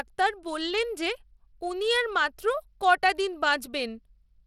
Doctor বললেন যে উনি আর মাত্র ক'টা দিন বাঁচবেন।